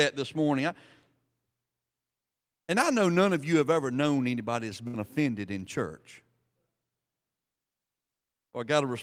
that this morning. I, and I know none of you have ever known anybody that's been offended in church. Well, I got a